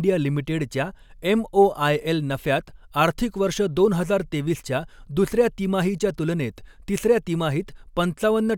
India लिमिटेडच्या MOIL नफ्यात आर्थिक वर्ष दोन हजार तेवीसच्या दुसऱ्या तिमाहीच्या तुलनेत तिसऱ्या तिमाहीत पंचावन्न